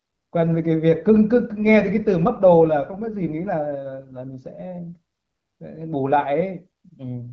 quen với cái việc cứ cứ cứ nghe thấy cái từ mất đồ là không biết gì nghĩ là là mình sẽ, sẽ bù lại ấy. Ừ.